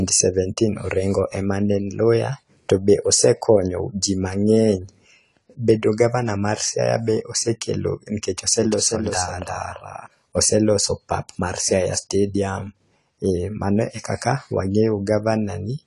twenty seventeen orengo ema ne loya to be osekonyo jii mang'eny bedo gavana mar siaya be osekelo nikech oseloso ndara oseloso pap mar siaya stadium . Mano ekaka wangeyo gavana ni